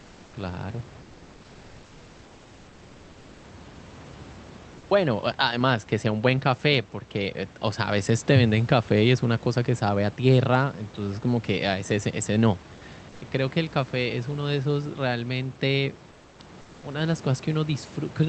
Claro. Bueno, a- además que sea un buen café, porque, eh, o sea, a veces te venden café y es una cosa que sabe a tierra, entonces como que a ese, ese, ese no. Creo que el café es uno de esos realmente una de las cosas que uno disfruta, que